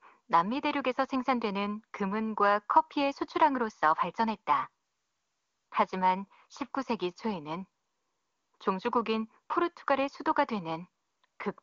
남미 대륙에서 생산되는 금은과 커피의 수출항으로서 발전했다. 하지만 19세기 초에는 종주국인 포르투갈의 수도가 되는